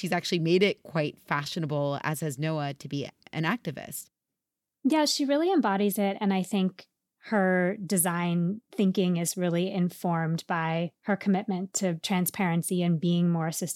she's actually made it quite fashionable, as has Noah, to be an activist. Yeah, she really embodies it. And I think her design thinking is really informed by her commitment to transparency and being more